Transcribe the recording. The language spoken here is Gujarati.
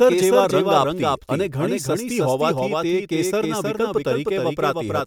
કેસર જેવા રંગ આપતી અને ઘણી સસ્તી હોવાથી તે કેસરના વિકલ્પ તરીકે વપરાતી